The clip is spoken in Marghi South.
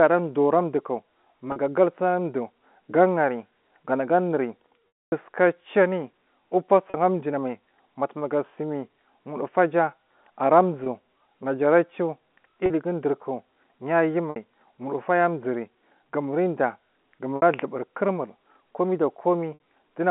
ruga dowara duku maga galsuni anudu ga hari ga nagu anuriyi sukaciyi nui u puwosa wacina mai matumaga sumiyi wodufuja ara zu naja ara juwo inigudurku yayumai wodufuya azuiri gu muri udiya ga muri aduburi kurmur komai da komai du